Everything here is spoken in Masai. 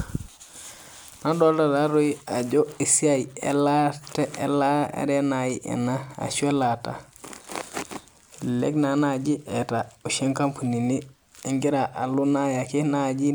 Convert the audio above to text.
nadolita Ajo esiai elataa enaa elelek aa etae enkampuni niloito oshi ayaaki